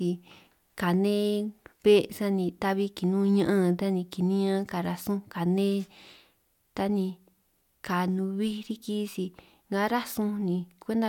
kane be' sani tabi kinun ñaan ta ni kiniñan kara sun kane, ta ni ka nubij riki si nnga ránj sun ni kwenta